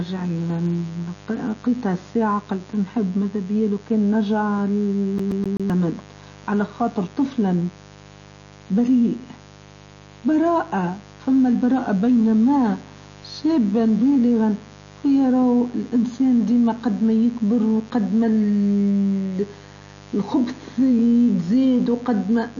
نرجع قلت هالساعه و قلت نحب ماذا بيا لو كان نرجع الزمن على خاطر طفلا بريئ برائه ثمه برائه بينما شابه بالغه خيارو الإنسان ديما قد ما يكبرو وقد ما للللللل الخبث يتزاد لا